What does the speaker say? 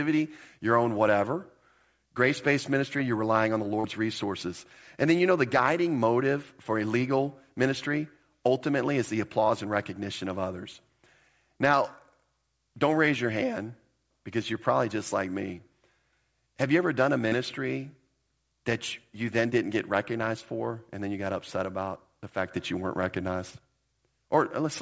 your own whatever. Grace based ministry, you're relying on the Lord's resources. And then you know the guiding motive for a legal ministry ultimately is the applause and recognition of others. Now, don't raise your hand because you're probably just like me. Have you ever done a ministry that you then didn't get recognized for and then you got upset about the fact that you weren't recognized? Or uh, let's